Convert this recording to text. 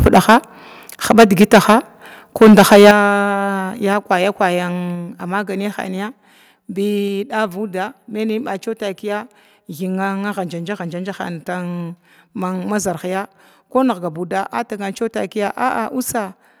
fidaha digitaha ko deha digitaha kwaya kwaya maganiya hana bi davuda mainin ko hajaja hajajanya ma zərya, ko tagar usya